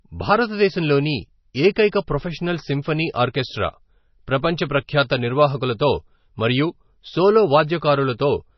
భారతదేశంలోని ఏకైక professional symphony orchestra ప్రపంచ ప్రఖ్యాత నిర్వహాకులతో మరియు సోలో వాద్యకారులతో